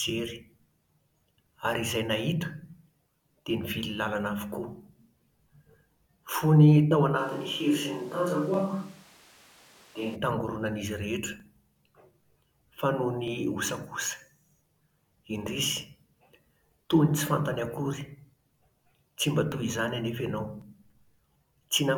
mpijery! Ary izay nahita, dia nivily làlana avokoa. Fony tao anatin'ny hery sy ny tanjako aho dia nitangoronan'izy rehetra. Fa nony osa kosa, indrisy, toa tsy fantany akory. Tsy mba toy izany anefa ianao. Tsy